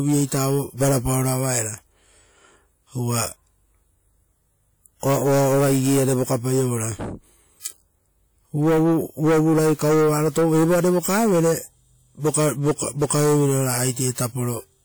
iata aue varapaoro avaera uva ora igei iare vokapaiovora. Uvavu ragai kauo varo tou, evoare vakavere, vokaiovere uravu ragai kauo varo tou, evoare vokavere, vokaiovere ora aite taporo